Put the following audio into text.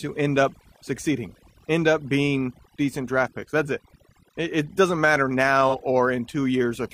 who end up succeeding, end up being decent draft picks. That's it. It, it doesn't matter now or in two years or